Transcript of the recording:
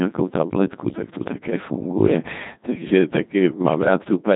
nějakou tabletku, tak to také funguje. Takže taky mám rád tu